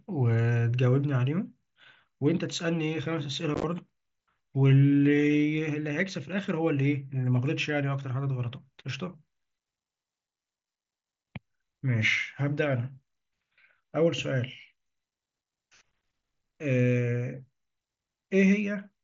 وتجاوبني عليهم وانت تسألني ايه خمس أسئلة برضه واللي اللي هيكسب في الاخر هو اللي ايه اللي ما غلطش يعني اكتر حاجة غلطات قشطة ماشي هبدأ انا اول سؤال آه، ايه هي